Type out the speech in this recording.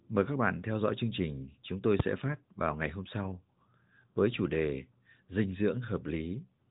mời các bạn theo dõi chương trình chúng tôi sẽ phát vào ngày hôm sau với chủ đề Dinh dưỡng hợp lý.